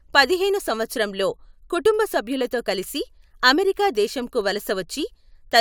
పదిహేను సంవత్సరంలో కుటుంబ సభ్యులతో కలిసి అమెరికా దేశంకు వలస వచ్చి,